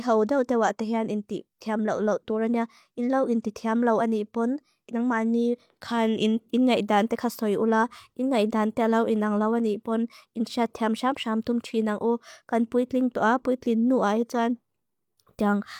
hau dau te wa tehan in ti tiam lau lau tu ranya. In lau in ti tiam lau anipon, in ngamani kan in ngai dan te kastoi ula, in ngai dan te lau in ngang lau anipon, in syad tiam syab syam tumtri nang u. Kan pui ting to a, pui ting nu a, hi tuan. Tiang